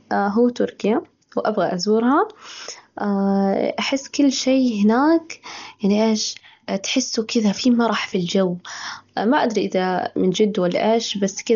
هو تركيا، وأبغى أزورها، أحس كل شي هناك يعني إيش؟ تحسوا كده في مرح في الجو، ما أدري إذا من جد ولا إيش؟ بس كده